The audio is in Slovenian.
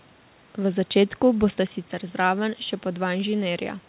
V začetku bosta sicer zraven še po dva inženirja.